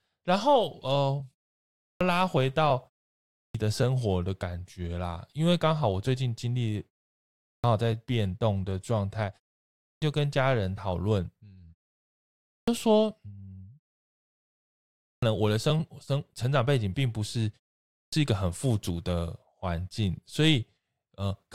然后呃，拉回到己的生活的感觉啦，因为刚好我最近经历就好在变动的状态，就跟家人讨论，嗯，啊，就说，嗯。就能我的生生成长背景并不是，也是一个很富足的环境，所以，呃，